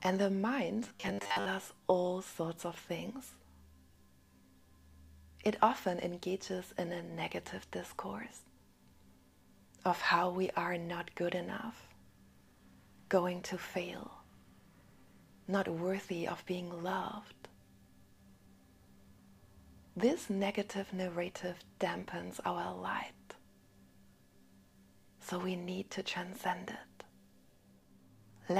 and the mind can tell us all sorts of things it often engages in a negative discourse of how we are not good enough, going to fail, not worthy of being loved. This negative narrative dampens our light, so we need to transcend it.